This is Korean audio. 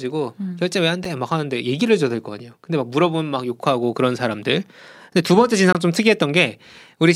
음. 결제 왜 안 돼? 막 하는데 얘기를 해줘야 될 거 아니에요. 근데 막 물어보면 막 욕하고 그런 사람들. 근데 두 번째 진상 좀 특이했던 게 우리